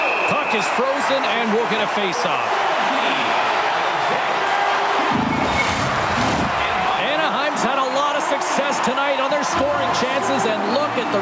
Puck is frozen, and we'll get a face-off. Anaheim's had a lot of success tonight on their scoring chances, and look at the